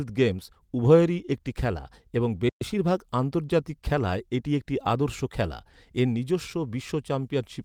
Games, উভয়েরই একটি খেলা এবং বেশির ভাগ আন্তর্জাতিক খেলায় এটি একটি আদর্শ খেলা। এর নিজস্ব বিশ্ব চ্যাম্পিয়নশিপও